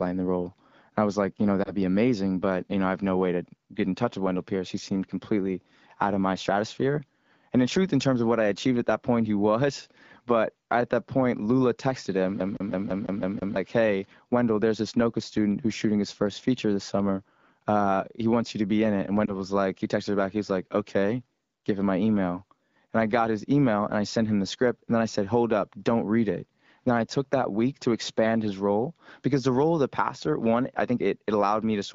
playing the role? And I was like, You know, that'd be amazing, but, you know, I have no way to get in touch with Wendell Pierce. He seemed completely out of my stratosphere. And in truth, in terms of what I achieved at that point, he was. But at that point, Lula texted him like, "Hey, Wendell, there's this NOCCA student who's shooting his first feature this summer. Uh, he wants you to be in it." And Wendell was like, he texted back. He was like, "Okay, give him my email." And I got his email and I sent him the script. And then I said, "Hold up, don't read it." Then I took that week to expand his role because the role of the pastor, one, I think it, it allowed me to sort